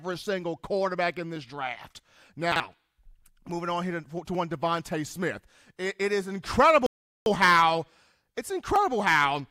single quarterback in this draft. Now, moving on here to, to one DeVonta Smith. It, it is incredible how it's incredible how